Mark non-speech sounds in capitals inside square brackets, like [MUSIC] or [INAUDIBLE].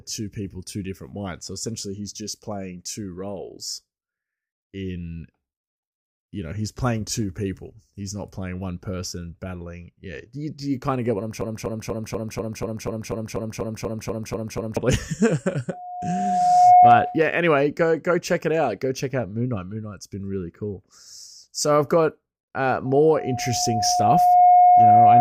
two people, two different minds. So essentially, he's just playing two roles in you know he's playing two people he's not playing one person battling yeah do you, do you kind of get what i'm trying properly [LAUGHS] but yeah anyway go go check it out go check out moon knight moon knight's been really cool so i've got uh, more interesting stuff you know i